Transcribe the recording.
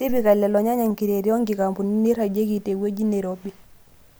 Tipika lelo nyanya nkireeti o nkikapuni neirrajieki tewueji neirobi.